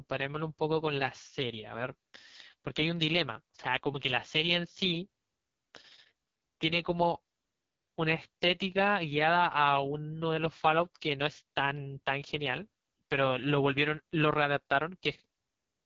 comparémoslo un poco con la serie, a ver, porque hay un dilema. O sea, como que la serie en sí tiene como una estética guiada a uno de los Fallout que no es tan, tan genial, pero lo volvieron, lo readaptaron, que es